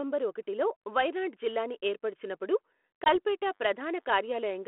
November ఒకటిలో వయనాడ్ జిల్లాని ఏర్పచినప్పుడు, కల్పేట ప్రధాన కార్యాలయంగా